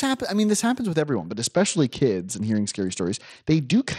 happens. I mean, this happens with everyone, but especially kids and hearing scary stories. They do kind